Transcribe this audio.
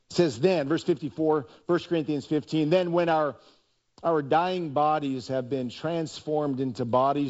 It says, Then, verse 54, 1 Corinthians 15, then when our our dying bodies have been transformed into bodies